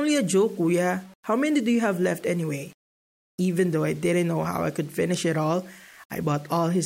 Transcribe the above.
only a joke, Kuya. How many do you have left anyway? Even though I didn't know how I could finish it all, I bought all his